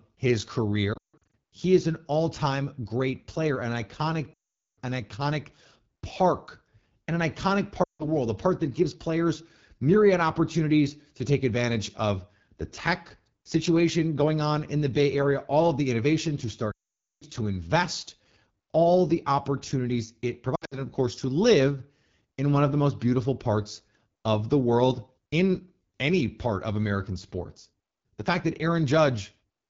his career, he is an all time great player, an iconic an iconic park, and an iconic part world, a part that gives players myriad opportunities to take advantage of the tech situation going on in the Bay Area, all of the innovation to start to invest, all the opportunities it provides, and of course, to live in one of the most beautiful parts of the world in any part of American sports. The fact that Aaron Judge